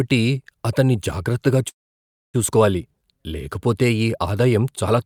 కాబట్టి, అతన్ని జాగ్రత్తగా చూసుకోవాలి లేకపోతే ఈ ఆదాయం చాలా